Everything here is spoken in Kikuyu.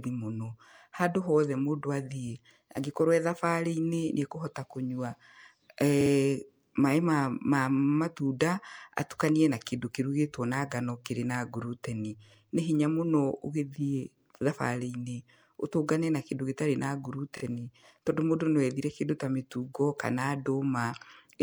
mũno. Handũ hothe mũndũ athiĩ, angĩkorwo ee thabarĩ-inĩ nĩekũhota kũnyua maaĩ ma, ma, matunda atukanie na kĩndũ kĩrugĩtwo na ngano kĩrĩ na nguruteni. Nĩ hinya mũno ũgĩthiĩ thabarĩ-inĩ ũtũngane na kĩndũ gĩtarĩ na nguruteni, tondũ mũndũ no ethire kĩndũ ta mĩtungo kana ndũma, ĩ